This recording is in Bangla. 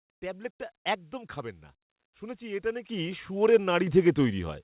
ট্যাবলেটটা একদম খাবেন না। শুনেছি এটা নাকি শুয়োরের নাড়ি থেকে তৈরি হয়।